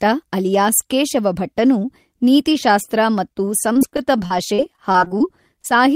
alias Keshava ಭಟ್ಟನು ನೀತಿಶಾಸ್ತ್ರ ಮತ್ತು ಸಂಸ್ಕೃತ ಭಾಷೆ ಹಾಗೂ